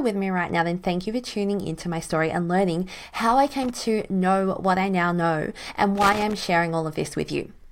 with me right now, then thank you for tuning into my story and learning how I came to know what I now know and why I'm sharing all of this with you.